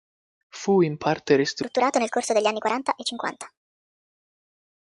Fu in parte ristrutturato nel corso degli anni quaranta e cinquanta.